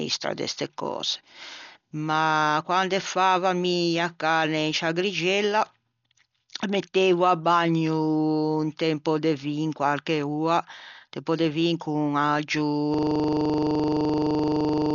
meistra mi de queste cöse ma quande fava mie a carne in sciâ grixella â metteivo à bagnâ inte un pö de vin quarche oa inte un pö de vin con aggio,